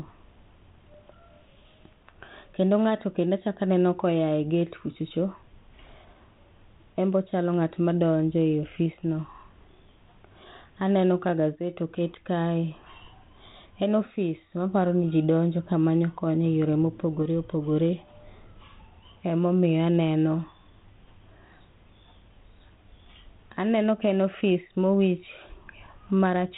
kendo ng'ato klendo achalo aneno koa e gate kucho cho, en be ochalo ng'at madwa donjo e ofisno. Aneno ka gaset oket kae. En ofis maparo ni ji donjo kamanyo kony eyore mopogore opogore emomiyo aneno aneno ka en ofis mowich marachar